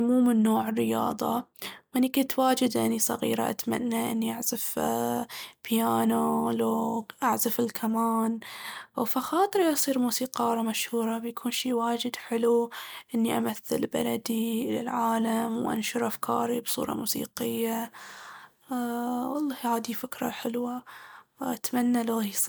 مو من نوع الرياضة. أني كنت واجد وأني صغيرة اتمنى إني أعزف بيانو لو أعزف الكمان. فخاطري أصير موسيقارة مشهورة، بيكون شي واجد حلو إني امثل بلدي للعالم وانشر افكاري بصورة موسيقية. والله هاذي فكرة حلوة واتمنى لو